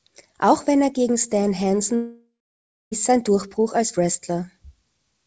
Auch wenn er gegen Stan Hansen dies sein Durchbruch als Wrestler.